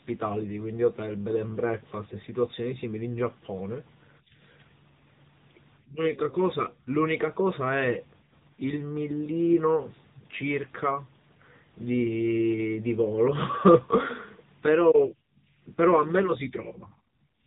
l'hospitality, quindi hotel, bed and breakfast e situazioni simili in Giappone. L'unica cosa, l'unica cosa è il millino circa di, di volo, però, però a meno si trova.